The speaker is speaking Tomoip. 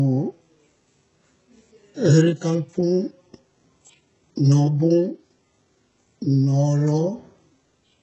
enerek alpung nobung nolo